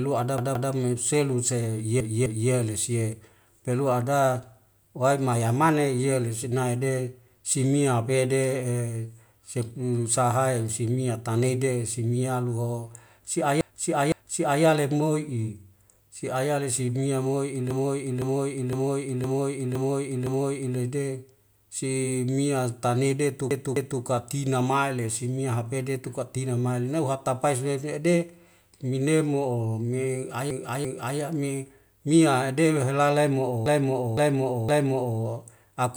adab meu selu se yele sie pelu ada wai mayamane yeli sudnaede simia apede e sepu sahayam simia tanede simia luho si ayale moi'i siayale si mia moi'i lede si mia tanede tuka tina mailes mia hapede tuka tina mainle uhatapae suwe suwe ade mine mo'o me aya'me mia a'de wehelalemo'o